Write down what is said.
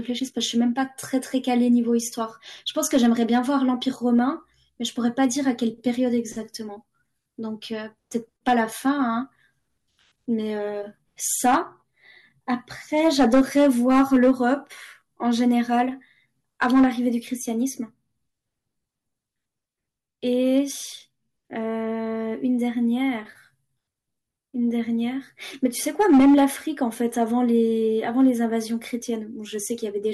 réfléchisse parce que je suis même pas très très calée niveau histoire. Je pense que j'aimerais bien voir l'Empire romain, mais je pourrais pas dire à quelle période exactement. Donc, euh, peut-être pas la fin, hein, mais euh, ça. Après, j'adorerais voir l'Europe en général avant l'arrivée du christianisme. Et euh, une dernière, une dernière. Mais tu sais quoi, même l'Afrique, en fait, avant les, avant les invasions chrétiennes, Bon, je sais qu'il y avait déjà